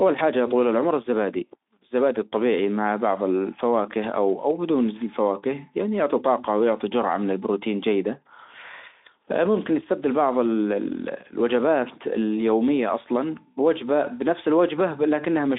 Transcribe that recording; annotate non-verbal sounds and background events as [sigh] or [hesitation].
اول حاجة يا طويل العمر الزبادي الزبادي الطبيعي مع بعظ الفواكه او او بدون فواكه يعني يعطي طاقة او يعطي جرعة من البروتين جيدة ممكن يستبدل بعظ [hesitation] الوجبات اليومية اصلا بوجبة بنفس الوجبة لكنها